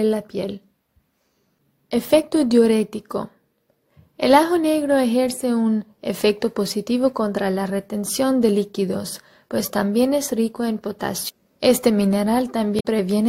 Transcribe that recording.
la piel. Efecto diurético. El ajo negro ejerce un efecto positivo contra la retención de líquidos, pues también es rico en potasio. Este mineral también previene